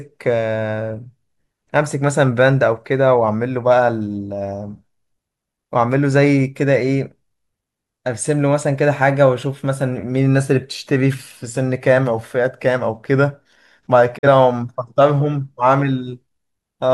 آه، امسك مثلا باند او كده واعمل له بقى ال... واعمل له زي كده ايه ارسم له مثلا كده حاجه واشوف مثلا مين الناس اللي بتشتري في سن كام او في فئات كام او كده بعد كده اقوم مختارهم وعامل